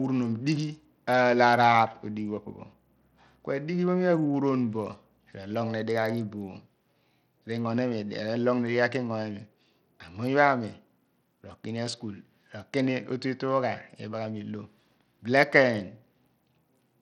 aknghuron dighi di mi r`aal araar odighi pho esi pho mi ayhuughon bo kelogh ni dighaagh iboom recogh ni dighaagh ki ngo iimi anmuny pho ani rokim askul ro kim odu iitughe ibaghomi i/lo bilken